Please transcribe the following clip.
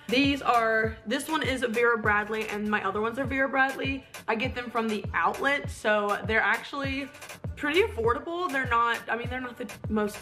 These are, this one is Vera Bradley and my other ones are Vera Bradley. I get them from the outlet, so they're actually pretty affordable. They're not, I mean, they're not the most